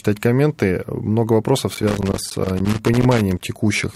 читать комменты, много вопросов связано с э, непониманием текущих